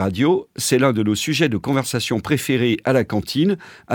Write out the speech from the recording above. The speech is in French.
Radio, c'est l'un de nos sujets de conversation préférés à la cantine